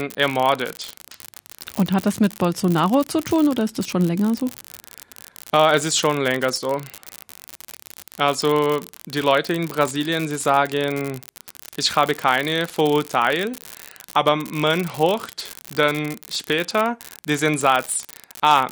ermordet. Und hat das mit Bolsonaro zu tun oder ist das schon länger so? Äh, es ist schon länger so. Also die Leute in Brasilien, sie sagen, ich habe keine Vorurteile, aber man hört dann später diesen Satz, ah,